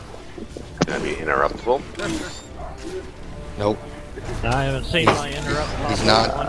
be interruptible? Nope. I haven't seen he's, my interruptible. He's not.